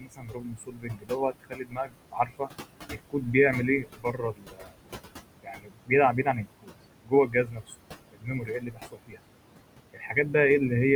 مثلا بروبلم سولفنج اللي هو تخلي دماغك عارفه الكود بيعمل ايه بره ال... يعني بيلعب بعيد عن الكود جوه الجهاز نفسه الميموري ايه اللي بيحصل فيها الحاجات بقى ايه اللي